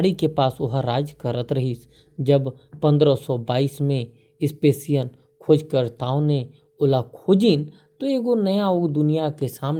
साम्राज्य के घर रिहिस, जेन प्री-कोलंबियाई अमेरिका के सबले बड़का अउ सबले उन्नत राज्य रिहिस। इंका साम्राज्य ह भव्य किला अउ मार्ग बनाये रिहिस। इंका साम्राज्य ह एंडीज पर्वत म माचू पिचू जइसे प्राचीन शहर बनाये रिहिस। माचू पिचू आधुनिक दुनिया के सात